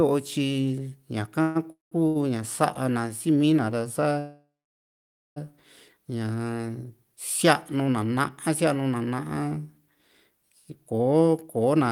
yoo tyi ña´ka kuu ña sa´na sii mi´na ra sa ñaa sianu na na´a sianu na na´a kò´o kò´o na